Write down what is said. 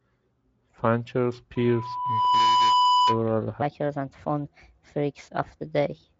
Fancher's peers included several hackers and phone phreaks of the day.